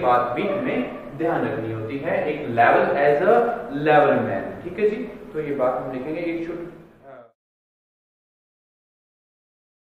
बात भी हमें ध्यान रखनी होती है एक level as a level man ठीक है जी तो ये बात हम लिखेंगे it should it should be set